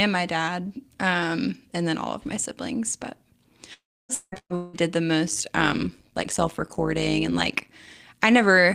and my dad, um, and then all of my siblings. But probably did the most um, like self recording and like I never.